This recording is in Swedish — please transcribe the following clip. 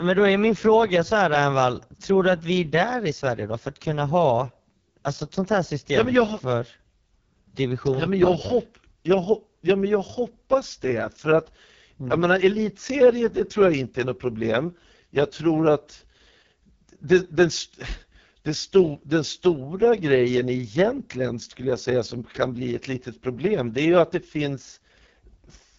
men då är min fråga så här Envall, tror du att vi är där i Sverige då för att kunna ha alltså ett sånt här system ja, jag, för division? Ja men jag, hopp, jag, hopp, ja, men jag hoppas det, för att mm. jag menar elitserie det tror jag inte är något problem. Jag tror att det, den... Sto den stora grejen egentligen, skulle jag säga, som kan bli ett litet problem, det är ju att det finns...